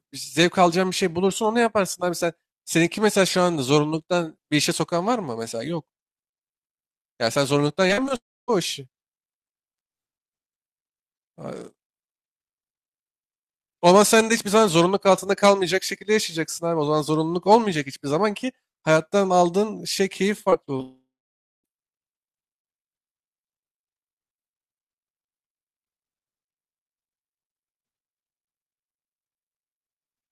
zevk alacağın bir şey bulursun onu yaparsın. Abi sen seninki mesela şu anda zorunluluktan bir işe sokan var mı mesela? Yok. Ya sen zorunluluktan yanmıyorsun o işi. Aa, O zaman sen de hiçbir zaman zorunluluk altında kalmayacak şekilde yaşayacaksın abi. O zaman zorunluluk olmayacak hiçbir zaman ki hayattan aldığın şey keyif farklı olacak.